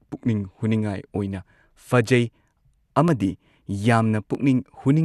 ꯄꯨꯛꯅꯤꯡ ꯍꯨꯅꯤꯡꯉꯥꯏ ꯑꯣꯏꯅ ꯐꯖꯩ ꯑꯃꯗꯤ ꯌꯥꯝꯅ ꯄꯨꯛꯅꯤꯡ ꯍꯨꯅꯤꯡꯉꯥꯏ